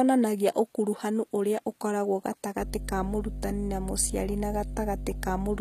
kĩonanagia ũkuruhanu ũrĩa ũkoragwo gatagatĩ ka mũrutani na mũciari na gatagatĩ ka